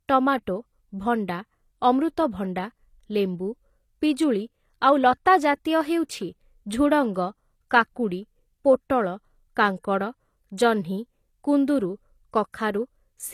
tomato, ଭଣ୍ଡା, ଅମୃତ ଭଣ୍ଡା, ଲେମ୍ବୁ, ପିଜୁଳି ଆଉ ଲତା ଜାତୀୟ ହେଉଛି ଝୁଡ଼ଙ୍ଗ, କାକୁଡ଼ି, ପୋଟଳ, କାଙ୍କଡ଼, ଜହ୍ନି, କୁନ୍ଦୁରୁ, କଖାରୁ,